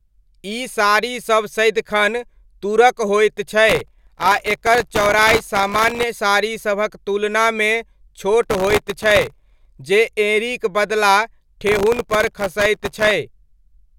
ई साड़ीसब सदिखन तूरक होइत छै आ एकर चौड़ाइ सामान्य साड़ीसभक तुलनामे छोट होइत छै, जे एँड़ीक बदला ठेहुनपर खसैत छै।